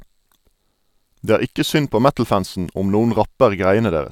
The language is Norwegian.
Det er ikke synd på metalfansen om noen rapper greiene